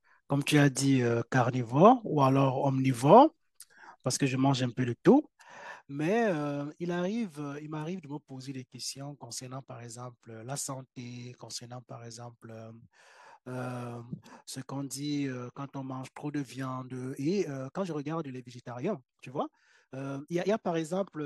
comme tu as dit, euh, carnivore ou alors omnivore, parce que je mange un peu de tout. Mais euh, il arrive, euh, il m'arrive de me poser des questions concernant, par exemple, euh, la santé, concernant, par exemple, euh, euh, ce qu'on dit euh, quand on mange trop de viande. Et euh, quand je regarde les végétariens, tu vois, euh, il y a, il y a, par exemple,